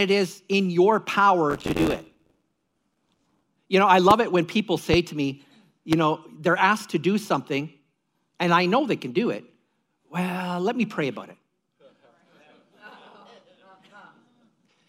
it is in your power to do it. You know, I love it when people say to me, you know, they're asked to do something, and I know they can do it. Well, let me pray about it.